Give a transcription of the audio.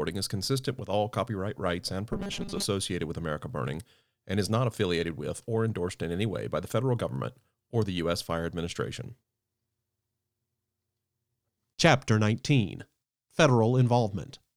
is consistent with all copyright rights and permissions associated with America Burning and is not affiliated with or endorsed in any way by the federal government or the U.S. Fire Administration. Chapter 19 Federal Involvement